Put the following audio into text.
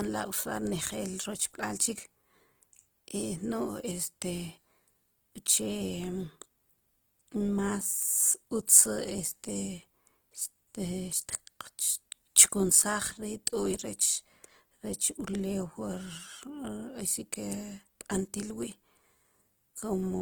usar nejel rochb'lal chik e nu'j este uche mas utz este este xtiqchkunsaaj ri t'u'y rech ulew wur asi que wu b'antil wi' komu